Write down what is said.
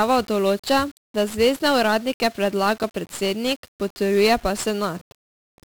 določa, da zvezne uradnike predlaga predsednik, potrjuje pa senat.